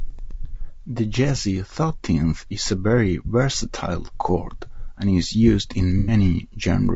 The jazzy thirteenth is a very versatile chord and is used in many genres.